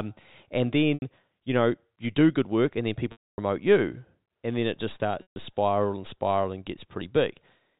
and then you know you do good work, and then people promote you, and then it just starts to spiral and spiral and gets pretty big.